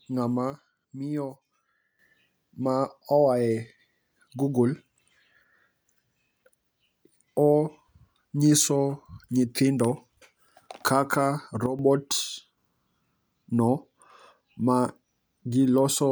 ng'ama miyo ma oae Google, onyiso nyithindo kaka robot no ma gioso